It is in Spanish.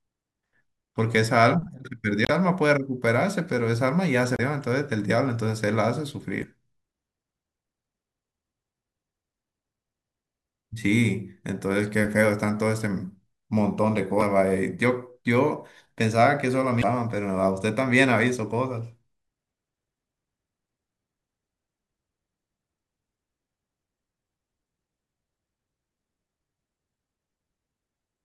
porque esa alma Claro. se perdió, esa alma puede recuperarse, pero esa alma ya se perdió, entonces el diablo, entonces él la hace sufrir. Sí, entonces qué feo, están todo este montón de cosas, va, eh, Yo, yo pensaba que solo a mí pasaban, pero a usted también ha visto cosas,